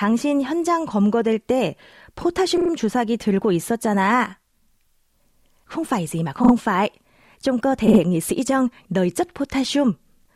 당신 현장 검거될 때 포타슘 주사기 들고 있었잖아. Không phải gì mà không phải. Trong cơ thể nghị sĩ Jong đời chất potassium